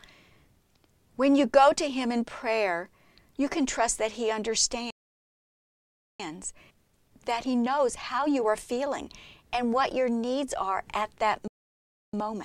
When you go to Him in prayer, you can trust that He understands, that He knows how you are feeling and what your needs are at that moment.